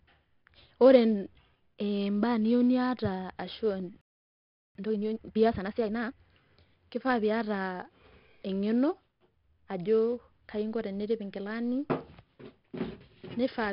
ore imbaa niyieu niata ashu entoki niyieu pias enasiai naa, kifaa piata eng'eno ajo kainko tenirip inkilani, nifaa